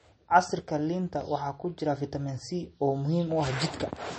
Casiirka liinta waxa ku jira fitamiin C oo muhiim u ah jidhka.